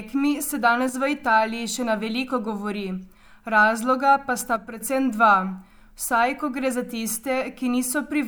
tekmi se danes v Italiji še na veliko govori, razloga pa sta predvsem dva, vsaj ko gre za tiste, ki niso